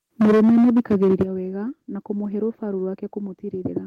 Mũrũme amũthikagĩrĩria wega na kũmũhe rũfarũ rũake kũmũtirĩrĩra